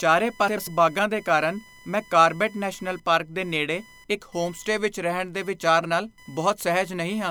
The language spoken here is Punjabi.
ਚਾਰੇ ਪਾਸੇ ਬਾਘਾਂ ਦੇ ਕਾਰਨ ਮੈਂ ਕਾਰਬੇਟ ਨੈਸ਼ਨਲ ਪਾਰਕ ਦੇ ਨੇੜੇ ਇੱਕ ਹੋਮਸਟੇ ਵਿੱਚ ਰਹਿਣ ਦੇ ਵਿਚਾਰ ਨਾਲ ਬਹੁਤ ਸਹਿਜ ਨਹੀਂ ਹਾਂ।